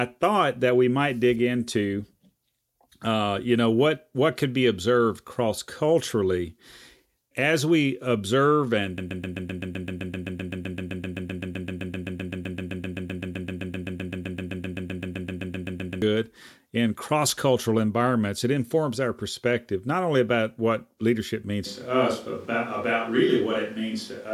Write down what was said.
thought that we might dig into uh, you know what what could be observed cross culturally as we observe and good in cross cultural environments, it informs our perspective, not only about what leadership means to us, but about, about, really what it means to